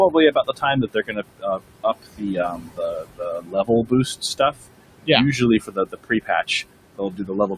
about the time that they're going to uh, up the um, the the level boost stuff. Yeah. Usually for the the pre patch, they'll do the level